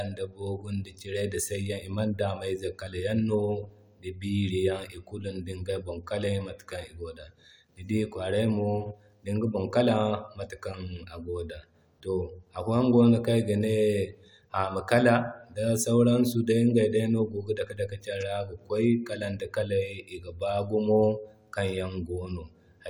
da bogun ŋda ciray da sayyan imandame kala yan no ndi biiri yan ikulu dingay bon kala mate kan igo da. Ni dii mo kwaray mo dinga bon kala matakan a goda. To afoyan gono kan iga ne haamo kala da sauransu day iŋgay day no gogi dake kera ga gi kway kalan da kalay iga baa gumo kaŋyan gono